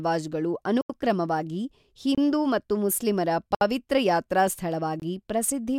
ನವಾಜ್ಗಳು ಅನುಕ್ರಮವಾಗಿ ಹಿಂದೂ ಮತ್ತು ಮುಸ್ಲಿಮರ ಪವಿತ್ರ ಯಾತ್ರಾ ಸ್ಥಳವಾಗಿ ಪ್ರಸಿದ್ಧಿ